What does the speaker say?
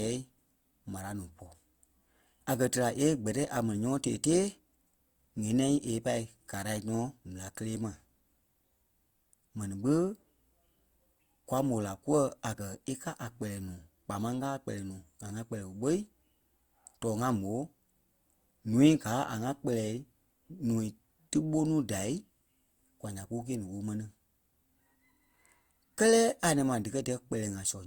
m̀araŋ nuu pɔ́. A kɛ́ téla ee kpɛtɛ nɔ́ a mɛni nyɔmɔɔ tee-tee ŋ̀éniɛi ee pâi kala nɔ m̀éla kélee ma. Mɛni ɓé kwa mó la kuwɔ̀ a kɛ́ í ká kpɛlɛɛ nuu kpaa máŋ ŋgaa a kpɛlɛɛ nuu ŋa ŋá kpɛlɛɛ-wóo ɓòi tɔɔ ŋa mó ǹúu gáa a ŋa kpɛlɛɛ nuu tí ɓó nuu da kwa ya kukîe-ni wóo mɛni. Kɛ́lɛ a nɛ̃ɛ ma díkɛ díyɛ̂ kpɛlɛɛ-ŋai soŋ